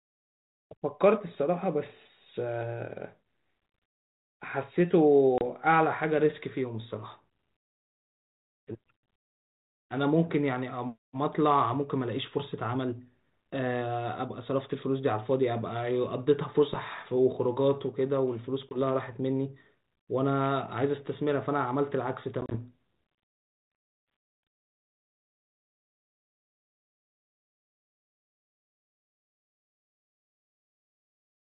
فكرت الصراحة بس آه، حسيته أعلى حاجة ريسك فيهم الصراحة أنا ممكن يعني أم- أما أطلع ممكن ما ألاقيش فرصة عمل آه، أبقى صرفت الفلوس دي على الفاضي أبقى قضيتها فسح وخروجات وكده والفلوس كلها راحت مني وأنا عايز استثمرها فأنا عملت العكس تمام